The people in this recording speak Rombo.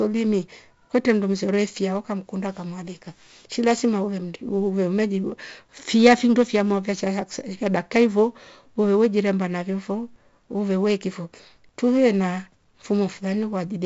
kwete mndunu sorefia hoka mkunda kamaleka shii lazima uwe mndu uwe mm- mmelidwa fia findo fya mwakasha yahksa ehh dakka hivo huyo huwe jeriamba navimfo uveweke kifomvo tuwe na mfumo fulani kwa ajili